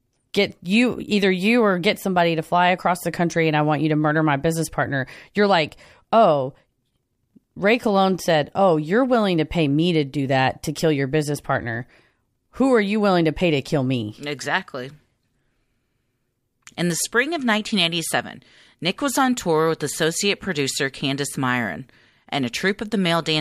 get you either you or get somebody to fly across the country and I want you to murder my business partner. You're like, oh, Ray Colon said, Oh, you're willing to pay me to do that to kill your business partner. Who are you willing to pay to kill me? Exactly. In the spring of 1987, Nick was on tour with associate producer Candace Mayeron and a troupe of the male